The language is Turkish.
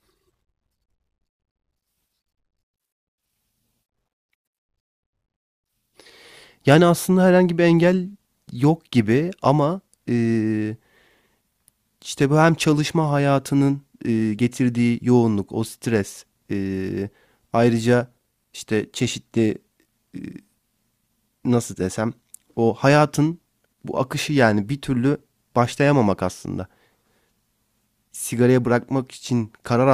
Yani aslında herhangi bir engel yok gibi ama eee, İşte bu hem çalışma hayatının e, getirdiği yoğunluk, o stres, e, ayrıca işte çeşitli e, nasıl desem o hayatın bu akışı yani bir türlü başlayamamak aslında. Sigaraya bırakmak için karar